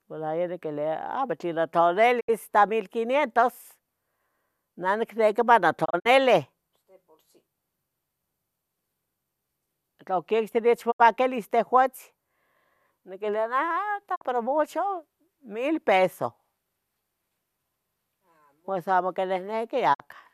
pero neh niquelia, "¿Amo tlenoh intlanilis ta milquinientos?" neh nacniqui manotlanilih. "De por si" "Tlo quexquich nechmomcatilis, tehuatzin" Neh tla por mucho mil pesoh. Uan amo quinehnequi amo.